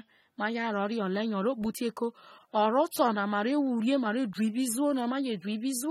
yo̱ o̱ ro̱ otnu te ko oto na ma re uwere